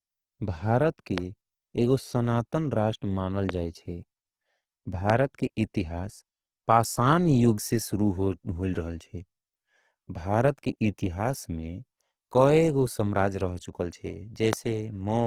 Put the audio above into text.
भारत के एक गो सनातन राष्ट्र मनाल जाल रहल छे। भारत के इतिहास पाषाण युग से शुरू होल रहल छे। भारत के इतिहास में कई गो सम्राज्य रहल चूकल है। जैसे